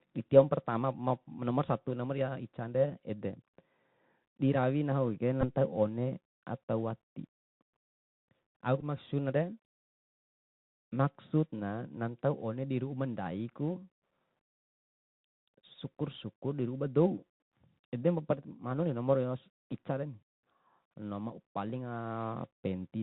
Fiki wau ma pertama ma nomor satu ma nomor yang icande ede, dirawi nahuke nantau one ato wati, au maksudnare, maksudna nantau one diru'u ba ndaiku, syukur syukur di uru'u ba dou, edempa hanunire nomor ica ren, monor palinga pentiren.